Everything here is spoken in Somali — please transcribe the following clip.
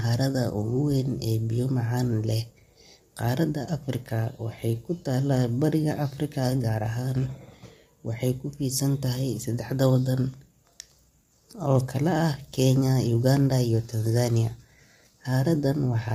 harada ugu weyn ee biyo macaan leh ee qaaradda Afrika. Waxay ku taallaa bariga Afrika, gaar ahaan waxay ku fidsan tahay saddex waddan oo kala ah Kenya, Uganda iyo Tanzania. Haradan waxaa